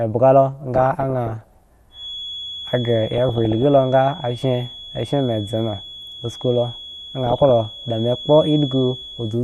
bgs lo ga anyen gre fve linki lo a szhgi lo eshene mu zga ma asko mi di mi kpo do